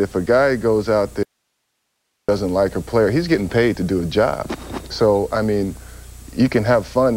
if a guy goes out there doesn't like a player, he's getting paid to do a job. So I mean, you can have fun